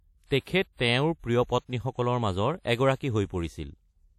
তেখেত তেওঁৰ প্ৰিয় পত্নীসকলৰ মাজৰ এগৰাকী হৈ পৰিছিল।